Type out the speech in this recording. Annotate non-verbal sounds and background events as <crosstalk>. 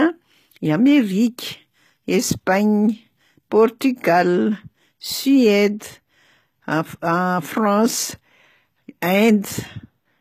i Amerika, Espagne, Portugal, Suède, af- <hesitation> France, Inde,